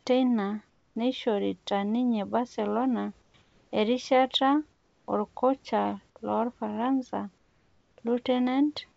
teina neishorita ninye Barcelona erishata orkocha loorfaransa Laurent